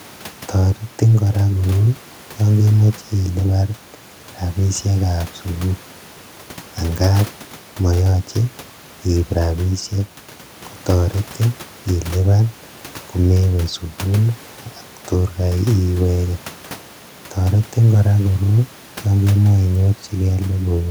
toretin kora koroi yoon kemoche iliban rabishekab sukul ang'ab moyoche iib rabishek kotoretin iliban komewe sukul kotor iwekee, toretin kora koroi yoon kemoche inyorchikee lokoiwekab